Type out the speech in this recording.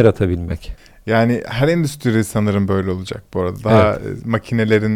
yaratabilmek. Yani her endüstri sanırım böyle olacak bu arada. Daha evet. E, makinelerin,